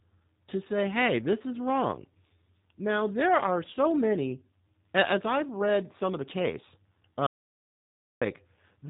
to say, hey, this is wrong. Now, there are so many, as I've read some of the case uh, Lake,